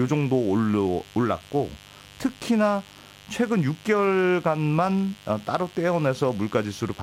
정도 올라 올랐고 특히나 최근 6개월간만 어, 따로 떼어내서 물가 지수를